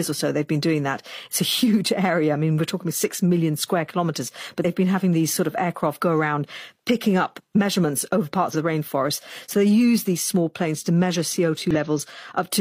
or so. They've been doing that. It's a huge area. I mean, we're talking 6 million square kilometers, but they've been having these sort of aircraft go around picking up measurements over parts of the rainforest. So they use these small planes to measure CO2 levels up